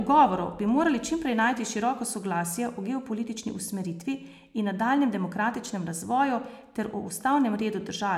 pogovorov bi morali čim prej najti široko soglasje o geopolitični usmeritvi in nadaljnjem demokratičnem razvoju ter o ustavnem redu države,